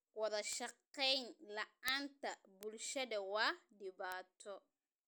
Wadashaqeyn la'aanta bulshada waa dhibaato.